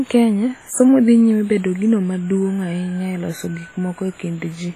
Kenya, somo dhi nyime bedo gino maduong� ahinya e loso gik moko e kind ji,